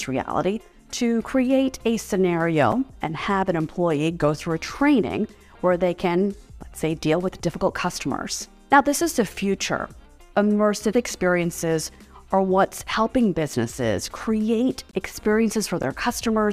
reality to create a scenario and have an employee go through a training where they can say, deal with difficult customers. Now, this is the future. Immersive experiences are what's helping businesses create experiences for their customers,